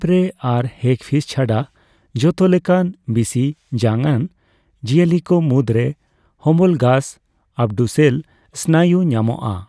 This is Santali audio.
ᱟᱨ ᱦᱮᱜᱽᱯᱷᱤᱥ ᱪᱷᱟᱰᱟ ᱡᱷᱚᱛᱚ ᱞᱮᱠᱟᱱ ᱵᱤᱥᱤᱼᱡᱟᱝ ᱟᱱ ᱡᱤᱭᱟᱹᱞᱤ ᱠᱚᱼ ᱢᱩᱫᱽᱨᱮ ᱦᱳᱢᱳᱞᱜᱟᱥ ᱟᱹᱵᱰᱩᱥᱮᱱ ᱥᱱᱟᱭᱩ ᱧᱟᱢᱚᱜᱼᱟ ᱾